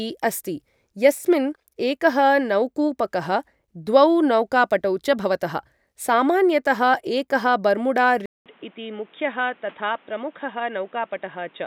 अस्ति, यस्मिन् एकः नौकूपकः द्वौ नौकापटौ च भवतः, सामान्यतः एकः बर्मुडा रिग्ड् इति मुख्यः तथा प्रमुखः नौकापटः च।